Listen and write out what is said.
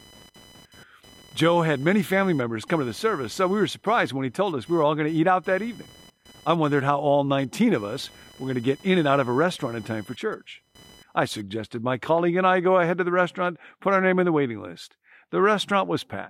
Joe had many family members come to the service, so we were surprised when he told us we were all going to eat out that evening. I wondered how all 19 of us were going to get in and out of a restaurant in time for church. I suggested my colleague and I go ahead to the restaurant, put our name in the waiting list. The restaurant was packed.